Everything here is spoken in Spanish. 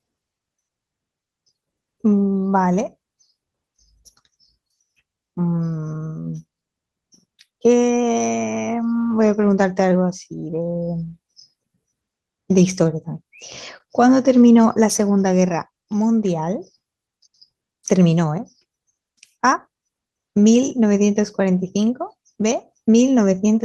mm, vale. Mm, que, mm, voy a preguntarte algo así de, de historia también. ¿Cuándo terminó la Segunda Guerra Mundial? Terminó, ¿eh? A, mil novecientos cuarenta y cinco, B, mil novecientos